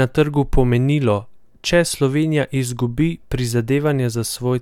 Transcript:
na trgu pomenilo, če Slovenija izgubi prizadevanja za svoj